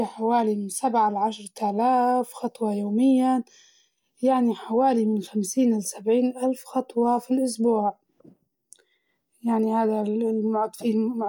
حوالي من سبعة لعشرة آلاف خطوة يومياً، يعني حوالي من خمسين لسبعين ألف خطوة في الأسبوع، يعني هذا ال- المع في